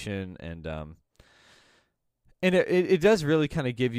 and um, and it, it, does really kind of give